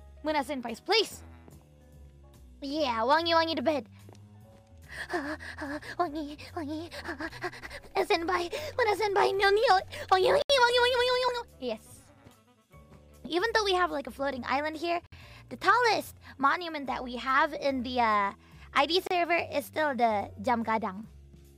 Moona Senpai's place. Yeah, Wangi Wangi to bed. Wangi Wangi Senpai Moona Senpai Wangi Wangi Wangi Wangi Wangi Wangi Yes. Even though we have like a floating island here, the tallest monument that we have in the uh, ID server is still the Jam Gadang.